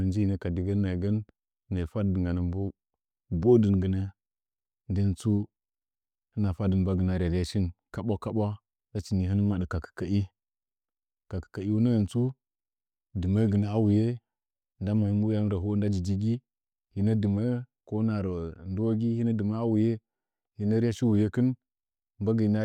nyiinə kadigɨn nəəgən nəə fadɨnganə boədingginə ndən tsu hina mbu ryarya shin kaɓura kaɓura, hichi hɨn madə ka kə kəin, kakɨkəɨunəngən tsu dinəə gɨnə a wuye, ndama hɨmmɨ uyam ləhoy nda jyigi hɨna dɨməə ko hma rə nduwogi lina domaa wuye, hina rya shuwuyekɨn, mbagɨura rya shiuwuyekin, mbagɨinə